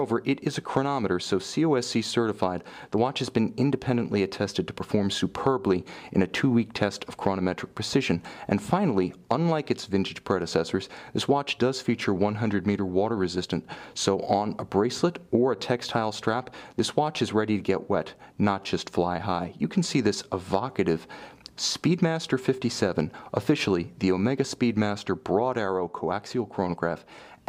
it is a chronometer, so COSC certified. The watch has been independently attested to perform superbly in a two-week test of chronometric precision. And finally, unlike its vintage predecessors, this watch does feature 100-meter water resistant, so on a bracelet or a textile strap, this watch is ready to get wet, not just fly high. You can see this evocative Speedmaster 57, officially the Omega Speedmaster Broad Arrow Coaxial Chronograph,